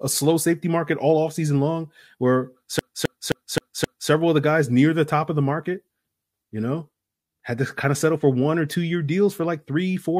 a slow safety market all off season long, where several of the guys near the top of the market, you know, had to kind of settle for one or two year deals for like three, four,